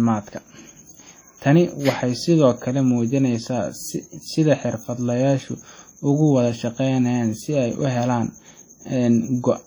caafimaadka. Tani waxay sidoo kale muujinaysaa sida xirfadlayaashu uga wada shaqeeyaan sidii ay u heli lahaayeen